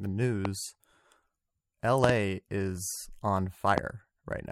the news, LA is on fire right